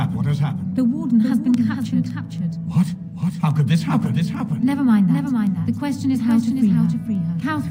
What has happened? The Warden has been captured. What? How could this happen? Never mind that. The question is how to free her. Cauthrien